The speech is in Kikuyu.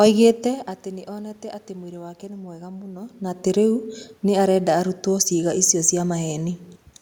Oigĩte atĩ nĩ onete atĩ mwĩrĩ wake nĩ mwega mũno na atĩ rĩu nĩ arenda ũrutwo ciĩga icio cia maheni.